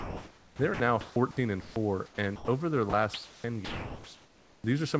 three. They're now 14 and four, and over their last 10 games – these are some